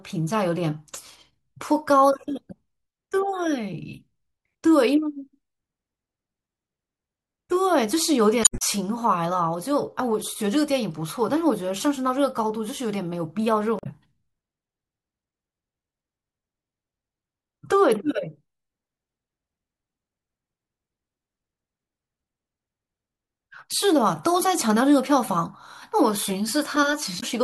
评价有点 颇高。对对，因为。对，就是有点情怀了。我就啊，我觉得这个电影不错，但是我觉得上升到这个高度，就是有点没有必要这种对对，是的，都在强调这个票房。那我寻思，它其实是一个